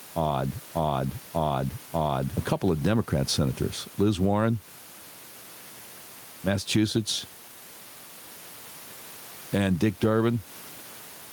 a couple of Democrat senators, Liz Warren, Massachusetts, and Dick Durbin,